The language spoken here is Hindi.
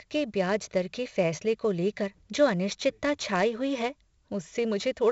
के ब्याज दर के फैसले को लेकर जो अनिश्चितता छाई हुई है उससे मुझे थोड़ा